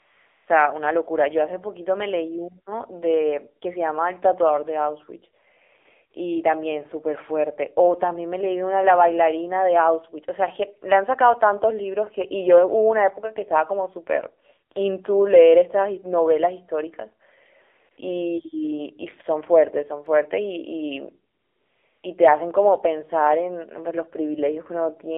o sea, una locura. Yo hace poquito me leí uno de que se llama El tatuador de Auschwitz y también súper fuerte. O también me leí una La bailarina de Auschwitz. O sea, es que le han sacado tantos libros que, y yo hubo una época que estaba como súper into leer estas hi- novelas históricas y, y son fuertes, son fuertes y y te hacen como pensar en pues, los privilegios que uno